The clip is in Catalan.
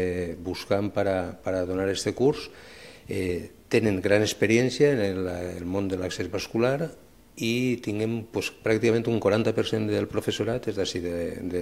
eh, buscant per a, per a donar aquest curs eh, tenen gran experiència en el, el món de l'accés vascular, y tienen pues, prácticamente un 40% del profesorado es del